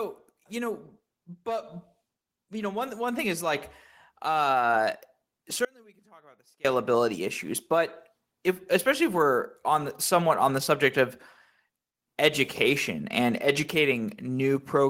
so you know, but you know, one one thing is like, uh, certainly scalability issues, but if especially if we're on the, somewhat on the subject of education and educating new